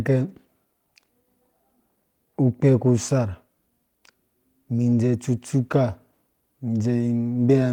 ukpe ku sarh mĩ dz ttsutsuka mĩdze ibei